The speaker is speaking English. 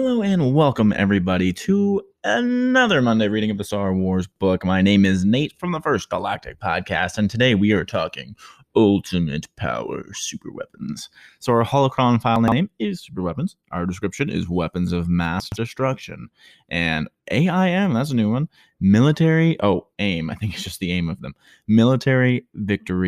Hello and welcome, everybody, to another Monday reading of the Star Wars book. My name is Nate from the First Galactic Podcast, and today we are talking Ultimate Power Super Weapons. So, our Holocron file name is Super Weapons. Our description is Weapons of Mass Destruction. And AIM, that's a new one. Military, oh, AIM, I think it's just the aim of them. Military victory